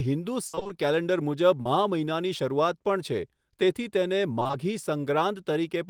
હિન્દુ સૌર કેલેન્ડર મુજબ મહા મહિનાની શરૂઆત પણ છે, તેથી તેને 'માઘી સંગ્રાંદ' તરીકે